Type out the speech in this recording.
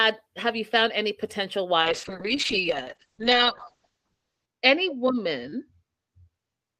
had have you found any potential wives for Rishi yet? Now, any woman